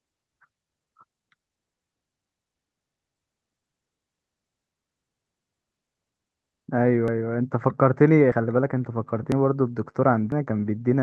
ايوه ايوه انت فكرتني خلي بالك انت فكرتني برضو الدكتور عندنا كان بيدينا